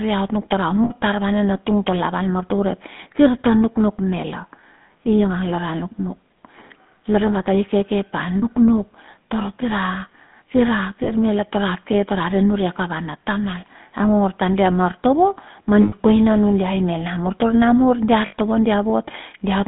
ia ot ongor tar va nanatung tar la ta van ma artovo urep, kirta nuknuk mela. Ionga lar anuk nuk mela, iong atalik keke anuknuk. Tar kir bule tara ap are nure la. tamal aongongor tar dia ma artovo ma nikoina nundiai me namur tar namur dia artovo dia vot, diot